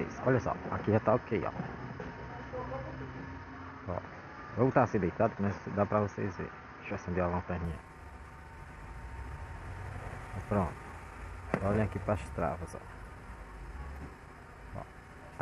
Olha só, aqui já tá ok, ó. ó vou estar assim deitado, mas dá pra vocês verem. Deixa eu acender a lanterninha. Pronto. Olhem aqui para as travas, ó. ó.